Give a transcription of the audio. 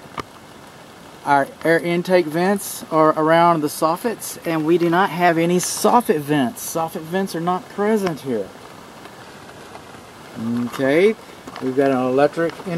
Our air intake vents are around the soffits and we do not have any soffit vents. Soffit vents are not present here. Okay, we've got an electric